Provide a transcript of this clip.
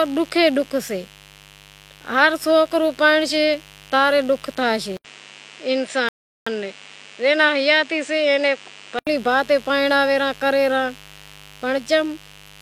ڈوکھ ئے ڈوکھ سے، ہر سوکر پرنڑسے تا رے ڈوکھ تھاسے انسان نیں۔